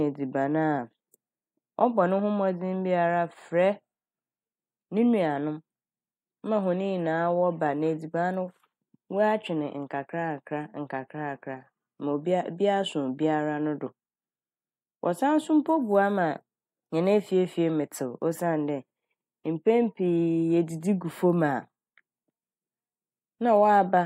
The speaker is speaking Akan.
edziban a ɔbɔ no ho mbɔdzen biara frɛ ne nuanom ma hɔn nyinaa wɔba na edziban no wɔatwe ne nkakrankra nkakrankra ma ob-bi aso obiara no do. Wɔsan so mpo boa ma hɛn efiefie mem tsew osiandɛ mpɛn pii yedzidzi gu famu a na wɔaba